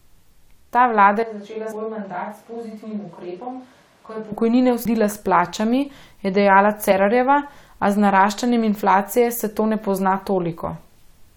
Ta vlada je začela svoj mandat s pozitivnim ukrepom, ko je pokojnine uskladila s plačami, je dejala Cerarjeva, a z naraščanjem inflacije se to ne pozna toliko.